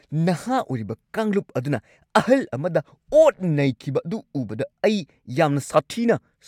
ꯅꯍꯥ ꯑꯣꯏꯔꯤꯕ ꯀꯥꯡꯂꯨꯞ ꯑꯗꯨꯅ ꯑꯍꯜ ꯑꯃꯗ ꯑꯣꯠ-ꯅꯩꯈꯤꯕ ꯑꯗꯨ ꯎꯕꯗ ꯑꯩ ꯌꯥꯝꯅ ꯁꯥꯊꯤꯅ